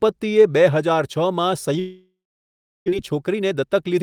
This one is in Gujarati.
દંપતીએ બે હજારમાં સંયુક્તા નામની છોકરીને દત્તક લીધી